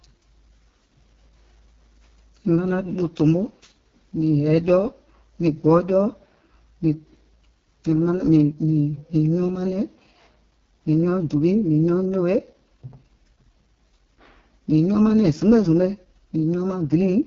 Mìŋ manaŋ ɓù tòmo, mìŋ hɛɛ jɔɔ, mìŋ gɔɔ jɔɔ, mìŋ mìŋ mìŋ nyuɔŋ maŋ nɛ̀ŋ, mìŋ nyuɔŋ dùwii, mìŋ nyuɔŋ nyòwe, mìŋ nyuɔŋ manɛ̀ŋ zimgbe zimgbe, mìŋ nyuɔŋ maŋ gilììŋ,